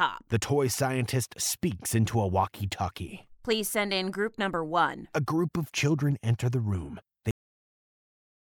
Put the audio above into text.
top. The toy scientist speaks into a walkie talkie. Please send in group number one. A group of children enter the room. They